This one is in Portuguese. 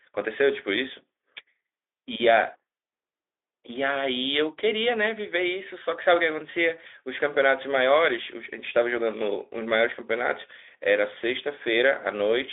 Aconteceu, tipo, isso? E, a, e aí eu queria, né, viver isso, só que sabe o que acontecia? Os campeonatos maiores, os- a gente estava jogando no, os maiores campeonatos, era sexta-feira à noite,